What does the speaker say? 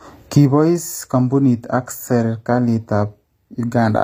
Kibois koombunit ak seikalita Uganda